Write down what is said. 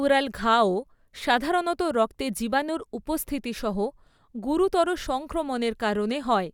ঘাও সাধারণত রক্তে জীবাণুর উপস্থিতি সহ গুরুতর সংক্রমণের কারণে হয়।